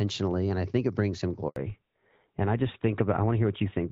intentionally, and I think it brings him glory. And I just think about, I want to hear what you think, but